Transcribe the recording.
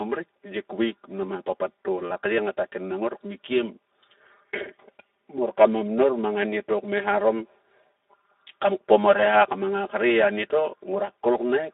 mrek yek kvaik mnam a papat to lakyei ngata kennana kmikiem, mor kama mnor mang anieto kmeha rom. kam kpom o reha mang a krei anieto. ngora kkol knaik